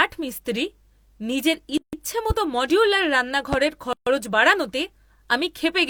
কাঠমিস্ত্রি নিজের ইচ্ছামতো মড্যুলার রান্নাঘরের খরচ বাড়ানোতে আমি ক্ষেপে